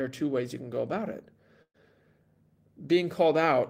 are two ways you can go about it. Being called out